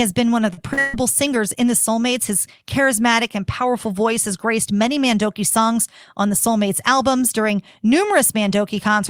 has been one of the principal singers in the Soulmates. His charismatic and powerful voice has graced many Mandoki songs on the Soulmates albums during numerous Mandoki concerts